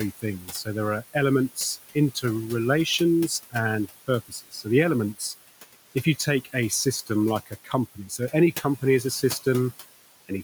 things. So there are elements, interrelations, and purposes. So the elements, if you take a system like a company, so any company is a system, any